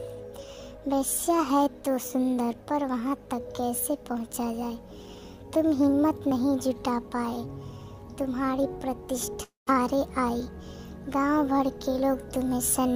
वैश्या है तो सुंदर पर वहाँ तक कैसे पहुँचा जाए तुम हिम्मत नहीं जुटा पाए तुम्हारी प्रतिष्ठा आरे आई गांव भर के लोग तुम्हें